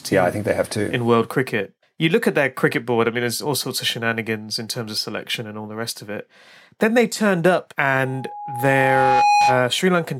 team. Yeah, I think they have too in world cricket. You look at their cricket board. I mean, there's all sorts of shenanigans in terms of selection and all the rest of it. Then they turned up, and their uh, Sri Lankan